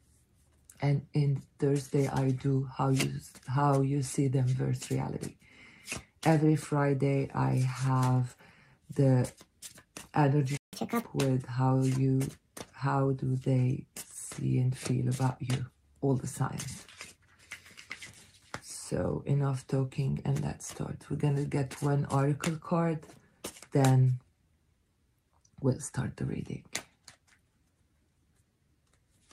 and in Thursday I do how you how you see them versus reality. Every Friday I have the energy checkup with how you how do they see and feel about you all the signs. So enough talking and let's start. We're gonna get one oracle card, then we'll start the reading.